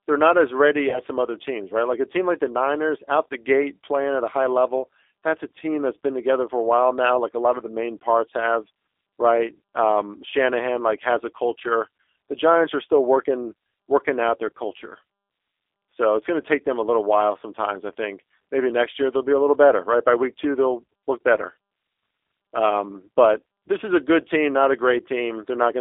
they're not as ready as some other teams, right? Like a team like the Niners out the gate playing at a high level. That's a team that's been together for a while now. Like a lot of the main parts have, right? Um, Shanahan like has a culture. The Giants are still working working out their culture. So it's going to take them a little while sometimes, I think. Maybe next year they'll be a little better, right? By week two, they'll look better. Um, but this is a good team, not a great team. They're not going